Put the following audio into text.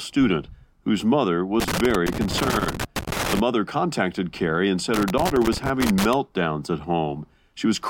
student whose mother was very concerned. The mother contacted Carrie and said her daughter was having meltdowns at home. She was